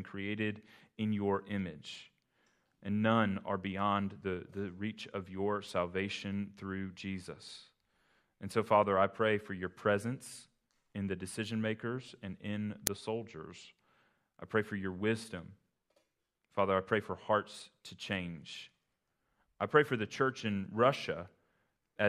created in your image. And none are beyond the, the reach of your salvation through Jesus. And so, Father, I pray for your presence in the decision makers and in the soldiers. I pray for your wisdom Father, I pray for hearts to change. I pray for the church in Russia